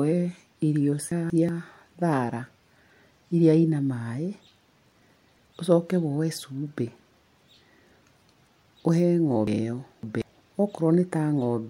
woye irio cia thara, iria ina maĩ, ũcoke woye cumbĩ. Ũhe ng'ombe ĩyo. Okorwo nĩta ng'ombe